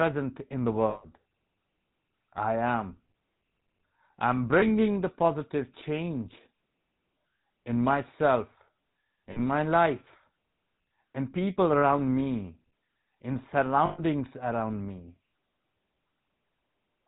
present in the world. I am. I'm bringing the positive change in myself, in my life, in people around me, in surroundings around me.